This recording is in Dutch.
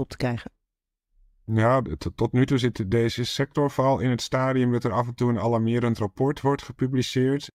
op te krijgen? Ja, tot nu toe zit deze sector in het stadium dat er af en toe een alarmerend rapport wordt gepubliceerd.